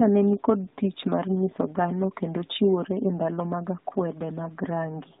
ne ni kod tich mar nyiso dhano kendo chiwore e ndalo mag akwede mag rangi,